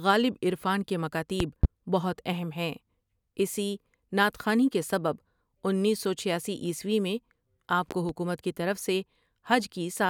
غالب عرفان کے مکاتیب بہت اہم ہیں اسی نعت خوانی کے سبب انیس سو چھیاسی عیسوی میں آپ کو حکومت کی طرف سے حج کی